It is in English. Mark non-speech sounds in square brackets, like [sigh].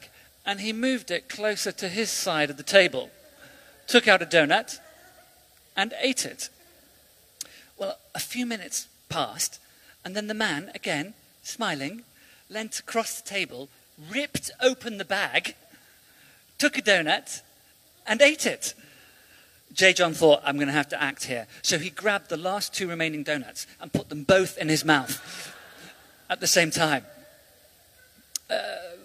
and he moved it closer to his side of the table, took out a donut, and ate it. Well, a few minutes passed, and then the man, again, smiling, leant across the table, ripped open the bag, took a donut, and ate it. J. John thought, I'm going to have to act here. So he grabbed the last two remaining donuts and put them both in his mouth [laughs] at the same time. Uh,